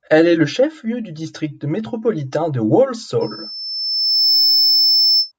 Elle est le chef-lieu du district métropolitain de Walsall.